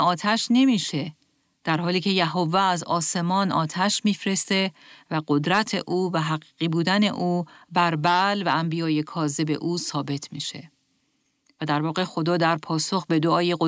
آتش نمیشه در حالی که یهوه از آسمان آتش میفرسته و قدرت او و حقیقی بودن او بر بل و انبیای کاذب او ثابت میشه. و در واقع خدا در پاسخ به دعای